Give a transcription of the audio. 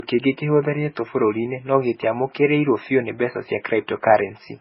kĩngĩ kĩhũthĩrĩtwo bũrũri-inĩ, no gĩtiamũkĩrirũo biũ nĩ mbeca cia cryptocurrency.